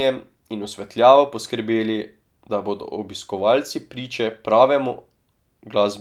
in osvetljavo poskrbeli, da bodo obiskovalci priče pravemu